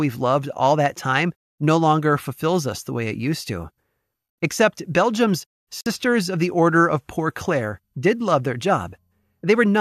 we've loved all that time no longer fulfills us the way it used to. Except Belgium's Sisters of the Order of Poor Clare did love their job. They were